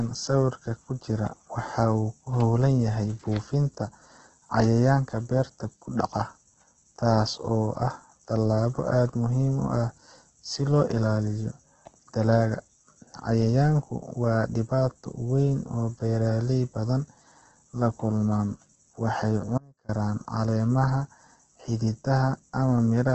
sawirka ku jira waxa uu ku hawlan yahay buufinta cayayaanka beerta ku dhaca, taas oo ah tallaabo aad muhiim u ah si loo ilaaliyo dalagga. Cayayaanku waa dhibaato weyn oo beeraley badan la kulmaan waxay cuni karaan caleemaha, xididada, ama miraha